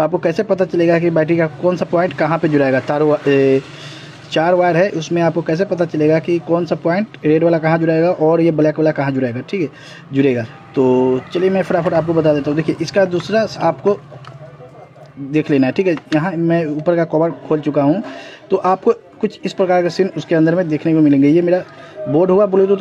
आपको कैसे पता चलेगा कि बैटरी का कौन सा पॉइंट कहाँ पे जुड़ाएगा तार वा, ए, चार वायर है उसमें आपको कैसे पता चलेगा कि कौन सा पॉइंट रेड वाला कहाँ जुड़ाएगा और ये ब्लैक वाला कहाँ जुड़ाएगा ठीक है जुड़ेगा तो चलिए मैं फटाफट आपको बता देता हूँ देखिए इसका दूसरा आपको देख लेना है ठीक है यहाँ मैं ऊपर का कवर खोल चुका हूँ तो आपको कुछ इस प्रकार का सीन उसके अंदर में देखने को मिलेंगे ये मेरा बोर्ड हुआ ब्लूटूथ